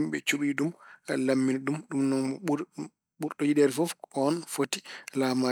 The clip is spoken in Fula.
yimɓe cuɓii ɗum, laamini ɗum. Ɗum noon, mo ɓur- ɓurɗo yiɗeede fof ko oon foti laamaade.